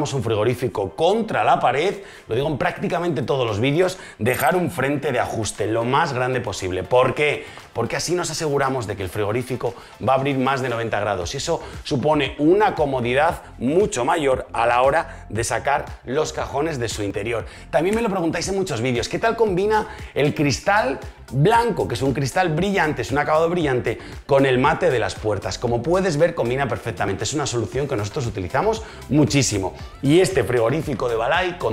un frigorífico contra la pared, lo digo en prácticamente todos los vídeos, dejar un frente de ajuste lo más grande posible. ¿Por qué? Porque así nos aseguramos de que el frigorífico va a abrir más de 90 grados y eso supone una comodidad mucho mayor a la hora de sacar los cajones de su interior. También me lo preguntáis en muchos vídeos, ¿qué tal combina el cristal blanco, que es un cristal brillante, es un acabado brillante, con el mate de las puertas. Como puedes ver, combina perfectamente. Es una solución que nosotros utilizamos muchísimo. Y este frigorífico de Balay, con